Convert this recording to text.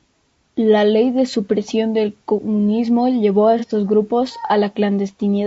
La Ley de Supresión del Comunismo llevó a estos grupos a la clandestinidad.